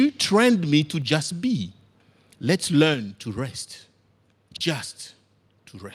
trained me to just be. Let's learn to rest. Just to